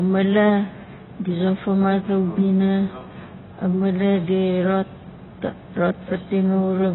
mala di zofamat a ubina, a mala di rot- ta rot fating a